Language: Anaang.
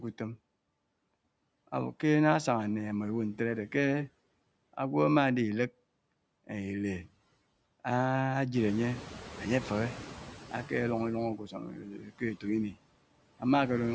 kè utòm ábò ké nághá ásángá n imo ibò ntèdè ádé ké ágwò ámádé uek, uè àjiré. ányè, ányè f'éhe áke lóng ilòng ágwò ké ètok ini, áma ké lóng